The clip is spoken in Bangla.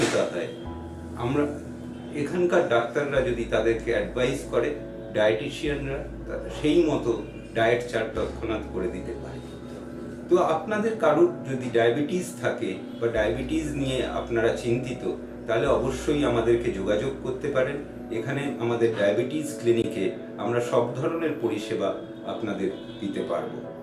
হয় আমরা এখানকার ডাক্তাররা যদি তাদেরকে অ্যাডভাইস করে ডায়েটিশিয়ানরা সেই মতো ডায়েট চার্ট তৎক্ষণাৎ করে দিতে পারে তো আপনাদের কারোর যদি ডায়াবেটিস থাকে বা ডায়াবেটিস নিয়ে আপনারা চিন্তিত তাহলে অবশ্যই আমাদেরকে যোগাযোগ করতে পারেন এখানে আমাদের ডায়াবেটিস ক্লিনিকে আমরা সব ধরনের পরিষেবা আপনাদের দিতে পারবো